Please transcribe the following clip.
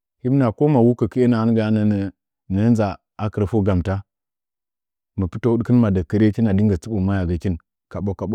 hɨn naha ko wukəkəə nə’ə nʒa akɨrə foo gamra mɨpɨtə madəkəriye na tsuɓo mayagəkɨn kaɓwakaɓwa